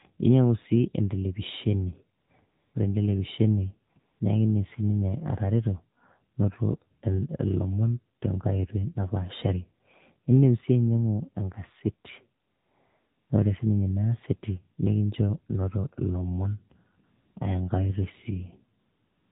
Inyang'u si entelefisheni. Ore entelefisheni, nekidim sininye atareto, noto ilomon tenkae oitoi napaashari. Idim si ainyang'u enkaseti. Ore sininye inaaseti, nikincho noto ilomon eenkae oitoi sii.